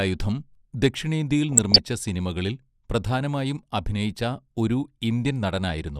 വേലായുധം ദക്ഷിണേന്ത്യയിൽ നിർമ്മിച്ച സിനിമകളിൽ പ്രധാനമായും അഭിനയിച്ച ഒരു ഇന്ത്യൻ നടനായിരുന്നു.